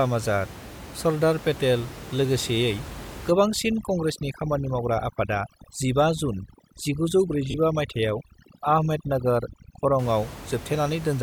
कालाम आजाद, सर्दार पेटेल लोगोसेयै गोबांसिन कंग्रेसनि खामानि मावग्रा आफादा 15 जून 1945 मायथाइयाव आहमेदनगर खरंआव जोबथेनानै